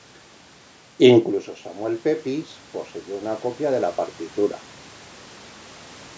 Incluso Samuel Pepys poseyó una copia de la partitura.